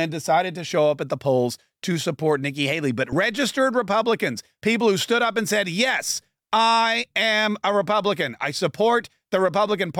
then decided to show up at the polls to support Nikki Haley. But registered Republicans, people who stood up and said, Yes, I am a Republican. I support the Republican